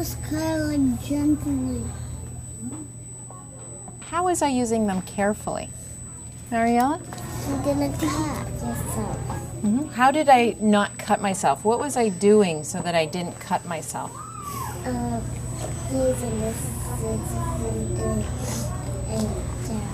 Just kind of like gently. How was I using them carefully? Mariella? You didn't cut yourself. Mm -hmm. How did I not cut myself? What was I doing so that I didn't cut myself? Uh, using this, and down.